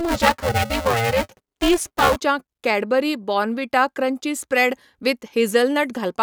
म्हज्या खरेदी वळेरेंत तीस पाउचां Cadbury Bournvita crunchy spread with hazelnut घालपाक